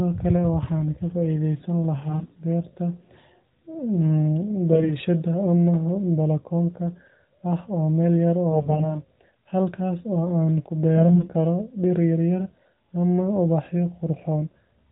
kale, waxaan ka faa’iidaysan lahaa beerta dariishadda ama balakoonka oo ah meel yar oo bannaan, halkaas oo aan ku beeran karo dhir yaryar ama ubaxyo qurxoon.